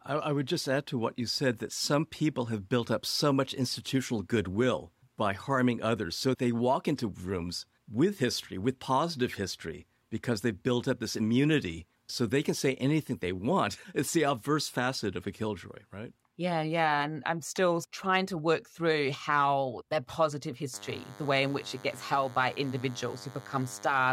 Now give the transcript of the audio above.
I, I would just add to what you said that some people have built up so much institutional goodwill by harming others. So they walk into rooms with history, with positive history, because they've built up this immunity so they can say anything they want. It's the obverse facet of a killjoy, right? Yeah, yeah. And I'm still trying to work through how their positive history, the way in which it gets held by individuals who become stars